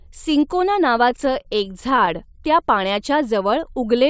cinchona नावाच एक झाड त्या पाण्याच्या जवळ उगलेलं